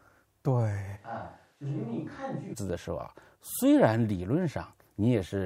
对，啊，就是因为你看句子的时候啊，虽然理论上你也